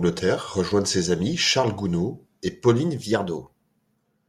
Angleterre rejoindre ses amis Charles Gounod et Pauline Viardot.